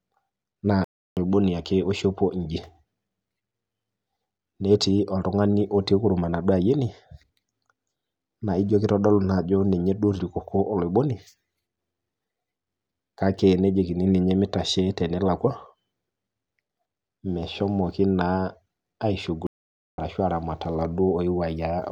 naa oloiboni ake oishopo inyji. Netii oltung'ani otii kurum enaduo ayioni naijo keitodolu naajo ninye duo otirikoko oloiboni kake nejokini ninye meitashe tenelakua meshomoki naa aishugukia ashu aramat oladuo oepuo ayiaya